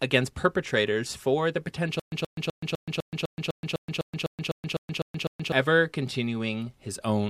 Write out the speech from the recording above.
against perpetrators for the potential forever continuing his own